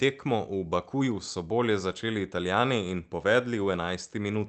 Tekmo v Bakuju so bolje začeli Italijani in povedli v enajsti minuti.